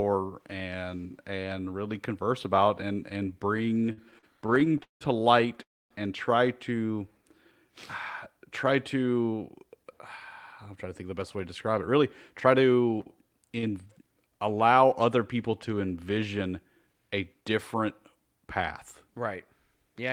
explore and and really converse about and and bring bring to light and try to try to I'm trying to think the best way to describe it. Really try to in allow other people to envision a different path. Right. Yeah,